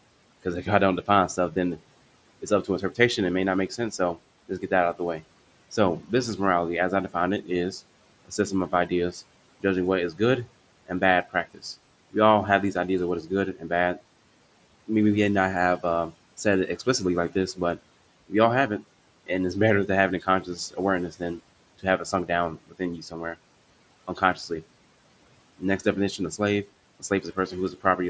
because if I don't define stuff, then it's up to interpretation. It may not make sense. So let's get that out of the way. So, business morality, as I define it, is a system of ideas judging what is good and bad practice. We all have these ideas of what is good and bad. Maybe we may not have uh, said it explicitly like this, but we all have it. And it's better to have a conscious awareness than to have it sunk down within you somewhere unconsciously. Next definition a slave. A slave is a person who is the property of